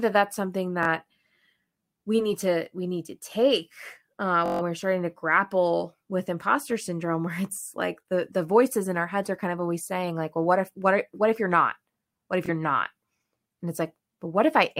that that's something that we need to we need to take uh, we're starting to grapple with imposter syndrome, where it's like the the voices in our heads are kind of always saying like, well, what if what if, what if you're not? What if you're not? And it's like, but what if I